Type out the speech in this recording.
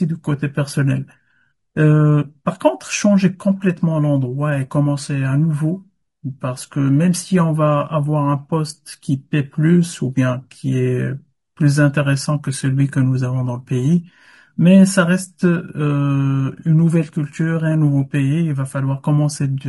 du côté personnel. Euh, par contre, changer complètement l'endroit et commencer à nouveau, parce que même si on va avoir un poste qui paie plus ou bien qui est plus intéressant que celui que nous avons dans le pays, mais ça reste euh, une nouvelle culture et un nouveau pays, il va falloir commencer